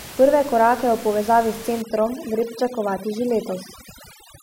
Prve korake v povezavi s centrom gre pričakovati že letos.